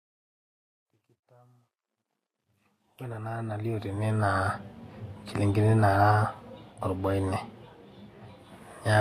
tikitam wena naa nalio tene naa inchilingini naara orboine niaku